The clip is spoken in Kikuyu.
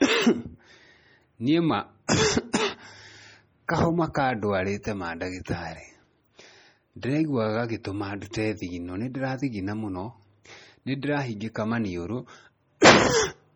Niĩ ma kahoma kandwarĩte ma ndagĩtarĩ. Ndĩraigua gagĩtũma ndute thigino, nĩ ndĩrathigina mũno, nĩ ndĩrahingĩka maniũrũ,